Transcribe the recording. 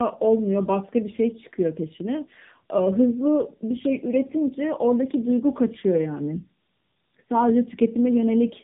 olmuyor. Başka bir şey çıkıyor peşine. Aa, hızlı bir şey üretince oradaki duygu kaçıyor yani. Sadece tüketime yönelik.